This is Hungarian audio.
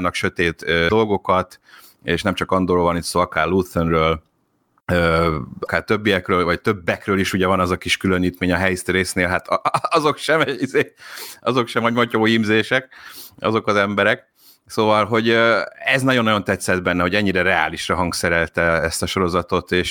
sötét ö, dolgokat, és nem csak Andorról van itt szó, akár Luthenről, akár többiekről, vagy többekről is ugye van az a kis különítmény a helyszt résznél, hát azok sem, izé, azok sem vagy matyó ímzések, azok az emberek. Szóval, hogy ez nagyon-nagyon tetszett benne, hogy ennyire reálisra hangszerelte ezt a sorozatot, és